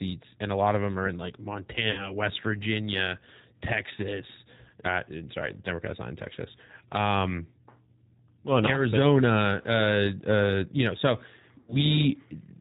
seats and a lot of them are in like Montana, West Virginia, Texas. Uh, sorry, Democrats not in Texas. Um, well, Arizona, uh, uh, you know, so we